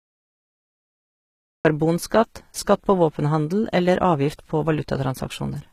karbonskatt, skatt på våpenhandel eller avgift på valutatransaksjoner.